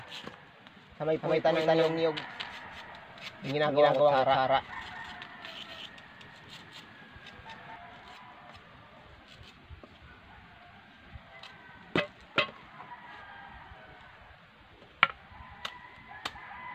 sa may puwitan ng niyog yung ginagawang kutsara